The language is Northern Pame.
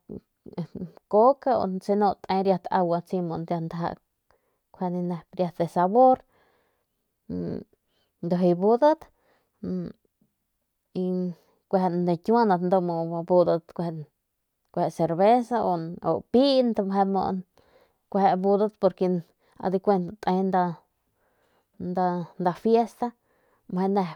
si no te agua asi ndaja kuande riat de sabor y kuje abudat y ru kiuandat abudat piint o cervezas es porque es nda fiesta y